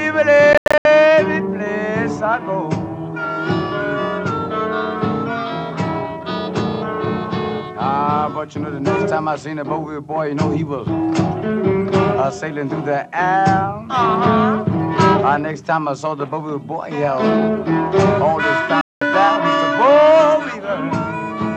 go. Ah, but you know, the next time I seen a boat boy, you know, he was uh, sailing through the air. Uh-huh. Uh, next time I saw the boat boy, yo, all this time that was the boy